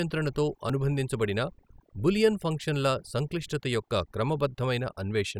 నియంత్రణతో అనుబంధించబడిన బూలియన్ ఫంక్షన్ల సంక్లిష్టత యొక్క క్రమబద్ధమైన అన్వేషణ,